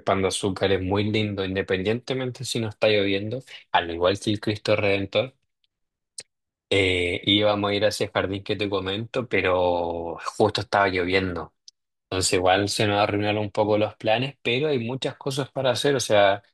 Pan de Azúcar es muy lindo, independientemente si no está lloviendo, al igual que el Cristo Redentor, eh, íbamos a ir a ese jardín que te comento, pero justo estaba lloviendo, entonces igual se nos arruinaron un poco los planes, pero hay muchas cosas para hacer, o sea,